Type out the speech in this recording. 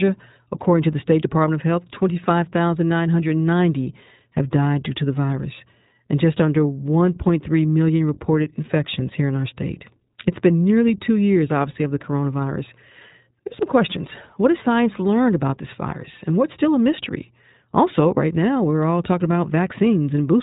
According to the State Department of Health, 25,990 have died due to the virus, and just under 1.3 million reported infections here in our state. It's been nearly two years, obviously, of the coronavirus. There's some questions. What has science learned about this virus, and what's still a mystery? Also, right now, we're all talking about vaccines and